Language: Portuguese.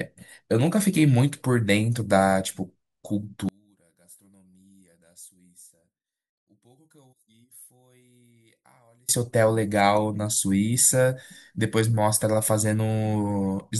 é. eu nunca fiquei muito por dentro da, tipo, cultura, gastronomia da Suíça. O pouco que eu vi foi, ah, olha esse hotel legal na Suíça, depois mostra ela fazendo